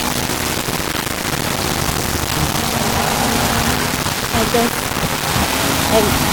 guys egg